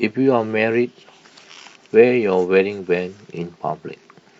if you're married wear your wedding Band in public